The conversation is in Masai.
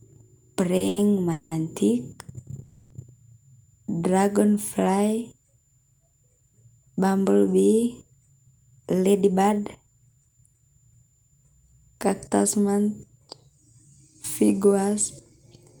praying mantis, dragon fly, bumble bee, lady bird, cactus figue wasp